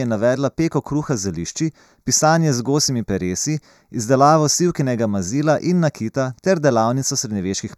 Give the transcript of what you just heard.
je navedla peko kruha z zelišči, pisanje z gosjimi peresi, izdelavo sivkinega mazila in nakita ter delavnico srednjeveških